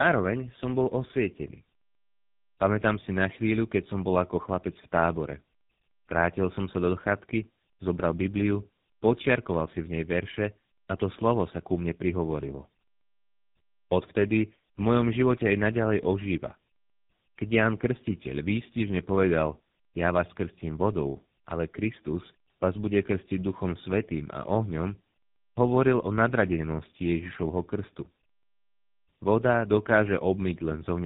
Zároveň som bol osvietený. Pamätám si na chvíľu, keď som bol ako chlapec v tábore. Vrátil som sa do chatky, zobral Bibliu, počiarkoval si v nej verše a to slovo sa ku mne prihovorilo. Odvtedy v mojom živote aj naďalej ožíva. Keď Ján Krstiteľ výstižne povedal, ja vás krstím vodou, ale Kristus vás bude krstiť duchom svetým a ohňom, hovoril o nadradenosti Ježišovho krstu. Voda dokáže obmyť len